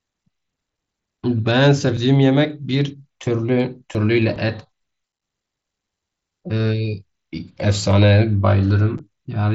ben sevdiğim yemek bir türlü türlüyle et Ee, efsane bayılırım. Ya